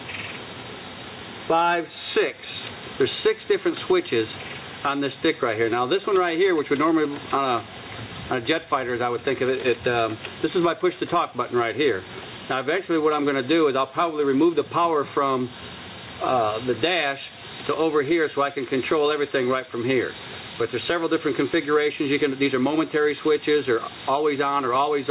five, six. There's six different switches on this stick right here. Now this one right here, which would normally on a, on a jet fighter, as I would think of it, it um, this is my push to talk button right here. Now eventually what I'm gonna do is I'll probably remove the power from uh, the dash to over here so I can control everything right from here but there's several different configurations. You can These are momentary switches or always on or always